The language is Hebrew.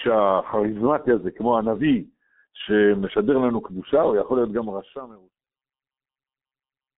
הכריזמטי הזה, כמו הנביא, שמשדר לנו קדושה, הוא יכול להיות גם רשע מרושע,